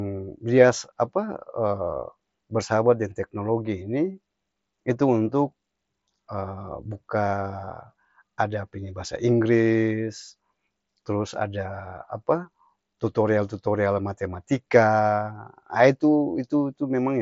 dias apa? bersahabat deng teknologi ini, itu untuk buka ada pingin basa inggris, t'rus ada apa? Tutorial-tutorial matematika, aa itu itu-tu memang